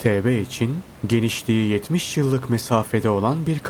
tevbe için genişliği 70 yıllık mesafede olan bir